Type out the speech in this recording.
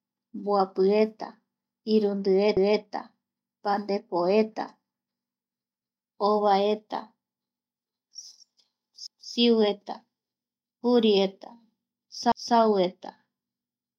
mboapi eta, irundieta, pandepo eta, ovaeta, siueta jurieta, saueta